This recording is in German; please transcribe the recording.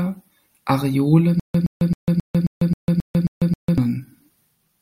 Areolen, Dornen.